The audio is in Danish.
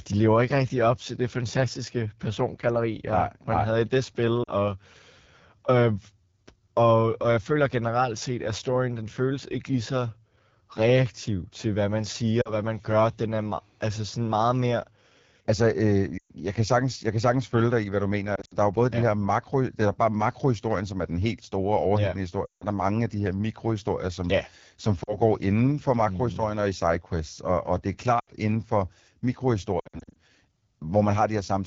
de lever ikke rigtig op til det fantastiske persongalleri, ja, nej, man nej. havde i det spil, og, og, øh, og, og jeg føler generelt set, at storyen den føles ikke lige så reaktiv til, hvad man siger hvad man gør. Den er altså sådan meget mere Altså, øh, jeg, kan sagtens, jeg kan sagtens følge dig i, hvad du mener. Altså, der er jo både de ja. de her makro... det er bare makrohistorien, som er den helt store overhængende ja. historie, der mange af de her mikrohistorier, som, ja. som foregår inden for makrohistorien mm. og i sidequests. Og, og det er klart inden for mikrohistorierne, hvor man har de her samtaler,